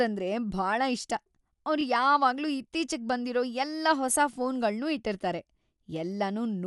ಬರೋದಂದ್ರೆ ಭಾಳ ಇಷ್ಟ. ಅವ್ರು ಯಾವಾಗ್ಲೂ ಇತ್ತೀಚಿಗ್‌ ಬಂದಿರೋ ಎಲ್ಲ ಹೊಸಾ ಫೋನ್‌ಗಳ್ನೂ ಇಟ್ಟಿರ್ತಾರೆ.. ಎಲ್ಲನೂ